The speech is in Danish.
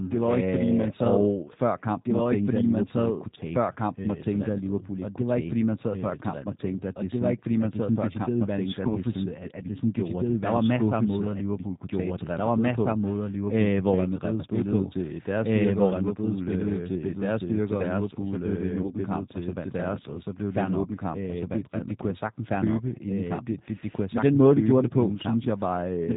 Øh, og det var jo ikke, fordi man sad før kampen og tænkte, at Liverpool ikke kunne tabe øh, til Real Madrid. Og det var ikke, fordi man sad før kampen og tænkte, at det, sådan, at det sådan decideret ville være en skuffelse, at vi gjorde det. Der var masser af måder, Liverpool kunne tabe til Real Madrid på, øh, hvor Real Madrid spillede til deres styrker, og Liverpool øh, spillede til, til deres, og så blev det en åben kamp, og så vandt Real Madrid fair nok. Øh, det, det, det kunne jeg sagtens købe inden kampen. Men den måde, vi gjorde det på, synes jeg var, øh,